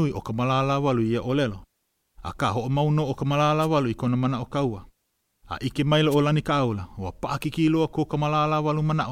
nui o ka malala walu ia e ole lo. A ka ho o mauno o ka malala walu i kona mana o kaua. A ike maila o lani ka aula, o a paki ki loa ko ka malala walu mana